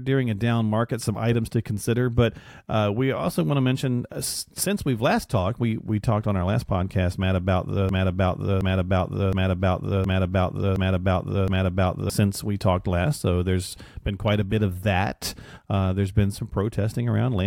during a down market, some items to consider, but uh, we also want to mention uh, since we've last talked, we we talked on our last podcast, Matt, about the since we talked last, so there's been quite a bit of that. Uh, there's been some pro protesting around